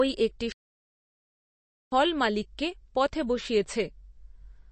ওই একটি মালিককে পথে বসিয়েছে